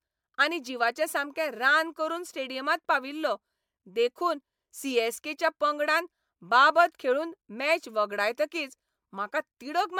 आनी जिवाचें सामकें रान करून स्टेडियमांत पाविल्लों, देखून सी. एस. के.च्या पंगडान बाबत खेळून मॅच वगडायतकीच म्हाका तिडक